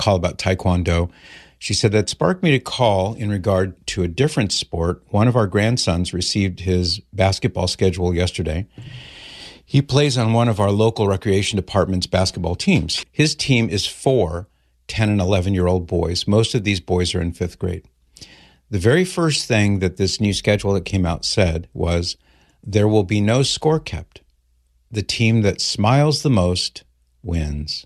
call about Taekwondo, she said that sparked me to call in regard to a different sport. One of our grandsons received his basketball schedule yesterday. He plays on one of our local recreation department's basketball teams. His team is four 10 and 11 year old boys. Most of these boys are in fifth grade. The very first thing that this new schedule that came out said was there will be no score kept the team that smiles the most wins.